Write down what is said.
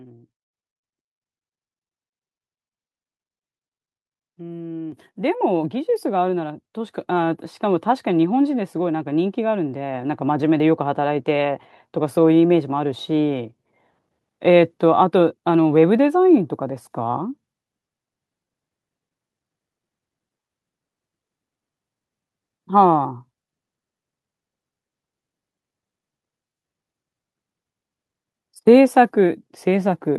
うーん、でも技術があるなら、としか、あしかも確かに日本人ですごいなんか人気があるんで、なんか真面目でよく働いてとかそういうイメージもあるし、えーっと、あと、あの、ウェブデザインとかですかはあ。制作、制作。